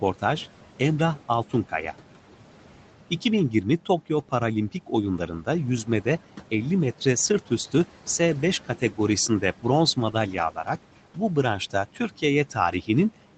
Röportaj Emrah Altunkaya. 2020 Tokyo Paralimpik oyunlarında yüzmede 50 metre sırt üstü S5 kategorisinde bronz madalya alarak bu branşta Türkiye'ye tarihinin